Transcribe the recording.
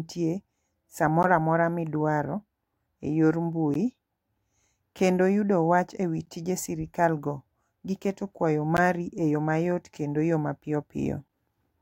intie ,samoramora midwaro e yor mbui kendo yudo wach ewi tije sirikal go giketo kwayo mari eyo mayot kendo yo ma piyopiyo.